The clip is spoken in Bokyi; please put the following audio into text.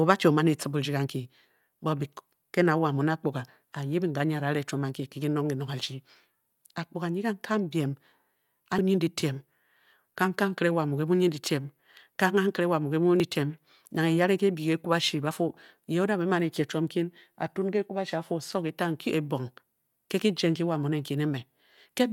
bachi o-man e-tcib o-rdi kanki bot ke na wo onmu ne akpuga a-yibing ganyi a-da re chiom anki nki kinong-kinong a-rdi akpuga nyi kankang biem, anyi bunyindyitiem kangkang nkere wo a-mu ke bunyindyitiem, kangkang nkere wo a-mu ke bunyindyitiem nang eyere nke e-bii ke ekwabashi ba fu ye o-da me man e-kyi chiom nkin a-tun ke ekwabashi a-fu oso kita nkye o ebong ke kijě nki wo a-mu ne nki ne me, ke